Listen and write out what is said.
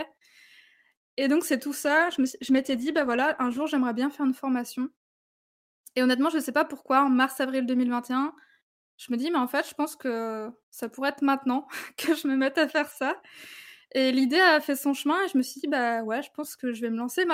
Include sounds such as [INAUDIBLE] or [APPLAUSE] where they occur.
Et donc, c'est tout ça. Je m'étais dit, bah voilà, un jour, j'aimerais bien faire une formation. Et honnêtement, je ne sais pas pourquoi, en mars-avril 2021, je me dis, mais en fait, je pense que ça pourrait être maintenant [LAUGHS] que je me mette à faire ça. Et l'idée a fait son chemin et je me suis dit, bah ouais, je pense que je vais me lancer